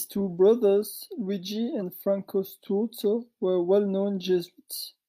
two brothers Luigi and Franco Sturzo were well-known Jesuits.